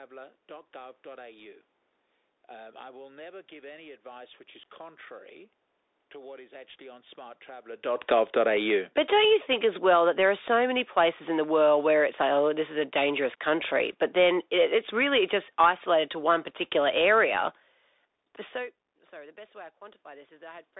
smarttraveller.gov.au. Um, I will never give any advice which is contrary to what is actually on smarttraveler.gov.au. But don't you think as well that there are so many places in the world where it's like, oh, this is a dangerous country, but then it's really just isolated to one particular area. So, sorry, the best way I quantify this is that I had